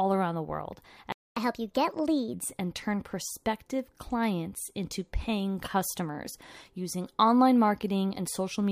all around the world. I help you get leads and turn prospective clients into paying customers using online marketing and social